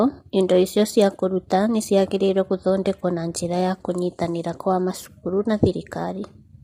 indo icio cia kũruta nĩ ciagĩrĩirũo gũthondekwo na njĩra ya kũnyitanĩra gwa macukuru na thirikari.